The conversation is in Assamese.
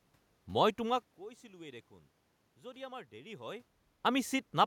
মই তোমাক কৈছিলোঁৱেই দেখোন যদি আমাৰ দেৰী হয় আমি ছীট